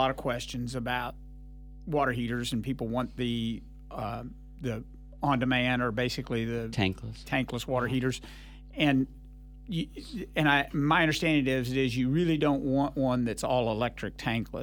lot of questions about water heaters, and people want the uh, the on demand or basically the tankless tankless water mm-hmm. heaters, and you, and I, my understanding is, is you really don't want one that's all electric tankless